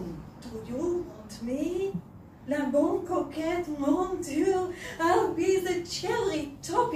Do you want me? La bonne coquette, mon Dieu, I'll be the cherry